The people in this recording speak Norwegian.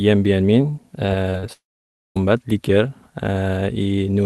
Hjembyen min, Gonbad, ligger i